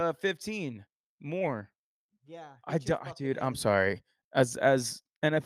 uh, 15 more. Yeah. I, do, not dude, I'm sorry. As as NFL